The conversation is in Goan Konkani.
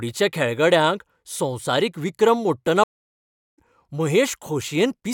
आवडीच्या खेळगड्याक संवसारीक विक्रम मोडटना महेश खोशयेन